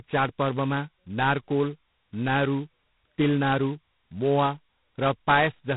चाडपर्वमा नारकोल, नारु, तिल, नारु, मोआ र पायस